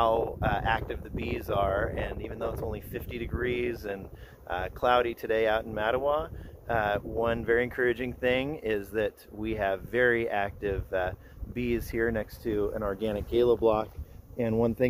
how uh, active the bees are. And even though it's only 50 degrees and cloudy today out in Mattawa, one very encouraging thing is that we have very active bees here next to an organic gala block. And one thing